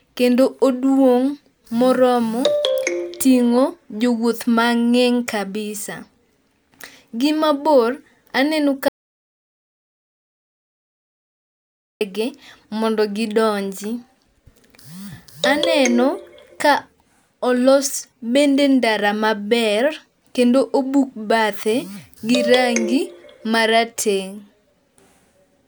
kendo oduong' moromo ting'o jowuoth mang'eny kabisa. Gimabor, aneno ka ndege mondo gidoni, aneno ka olos bende ndara maber, kendo obuk bathe girangi marateng'.